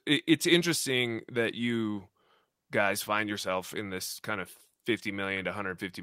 it's interesting that you guys find yourself in this kind of 50 million to 150